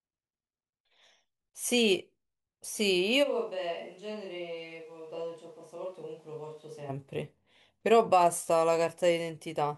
Sì, sì, io vabbè, in genere, poi, dato che ho il passaporto, comunque lo porto sempre. Però basta la carta d'identità,